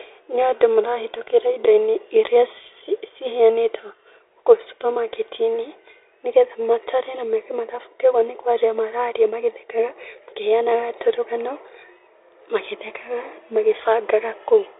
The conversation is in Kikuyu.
Nĩ andũ marahĩtũkĩra indo -inĩ iria ciheanĩtwo kũu supamaketi-inĩ nĩ getha matare na meke mathabu, kwoguo nĩ kũaria mararia magĩthekaga, makĩheanaga tũrũgano, magĩthekaga, magĩbangaga kũu.